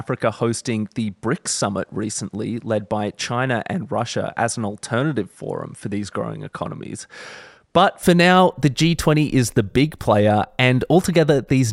Africa hosting the the BRICS summit recently, led by China and Russia, as an alternative forum for these growing economies. But for now, the G20 is the big player, and altogether, these